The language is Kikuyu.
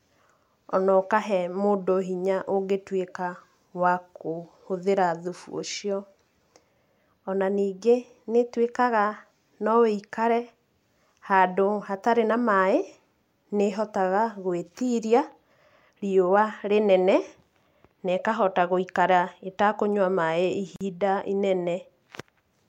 mĩingĩ,o na ũkahe mũndũ hinya ũngĩtuĩka wa kũhũthĩra thufu ũcio.O na ningĩ nĩ ĩtuĩkaga no ĩikare handũ hatarĩ na maĩ, nĩ ĩhotaga gũĩtiria riũwa rĩnene na ĩkahota gũikara ĩtakũnyua maĩ ihinda inene.